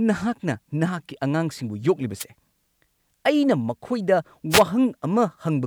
ꯅꯍꯥꯛꯅ ꯅꯍꯥꯛꯀꯤ ꯑꯉꯥꯡꯁꯤꯡꯕꯨ ꯌꯣꯛꯂꯤꯕꯁꯦ? ꯑꯩꯅ ꯃꯈꯣꯏꯗ ꯋꯥꯍꯪ ꯑꯃ ꯍꯪꯕ